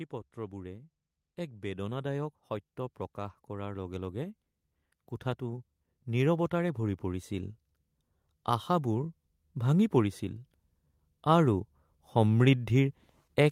নথিপত্ৰবোৰে এক বেদনাদায়ক সত্য প্ৰকাশ কৰাৰ লগে লগে কোঠাটো নীৰৱতাৰে ভৰি পৰিছিল, আশাবোৰ ভাঙি পৰিছিল আৰু সমৃদ্ধিৰ